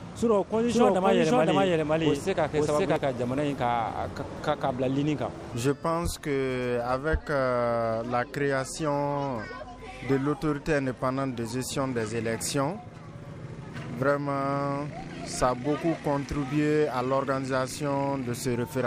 pense que avec euh, la création de l'autorité indépendante de gestion des élections, vraiment, ça a beaucoup contribué à l'organisation de ce